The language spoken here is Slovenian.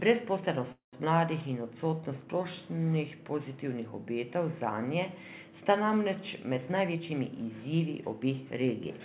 Brezposelnost mladih in odsotnost splošnih pozitivnih obetov zanje sta namreč med največjimi izzivi obeh regij.